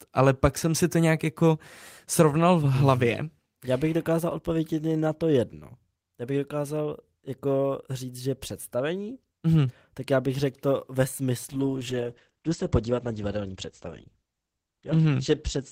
ale pak jsem si to nějak jako srovnal v hlavě. Mhm. Já bych dokázal odpovědět na to jedno. Já bych dokázal jako říct, že představení, mhm. tak já bych řekl to ve smyslu, že jdu se podívat na divadelní představení. Jo? Mhm. Že představíš